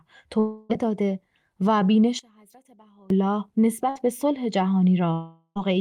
توسعه داده و بینش حضرت بهاءالله نسبت به صلح جهانی را واقعیت